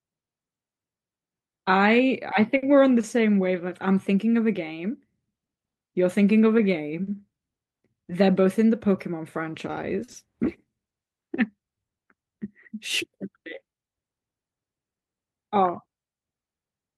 I I think we're on the same wavelength. I'm thinking of a game. You're thinking of a game. They're both in the Pokemon franchise. Sure. Oh,